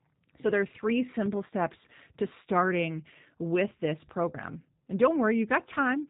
So, there are three simple steps to starting with this program. And don't worry, you got time.